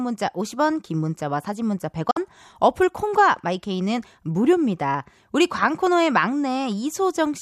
문자 50원 긴 문자와 사진 문자 100원 어플 콩과 마이케이는 무료입니다. 우리 광코노의 막내 이소정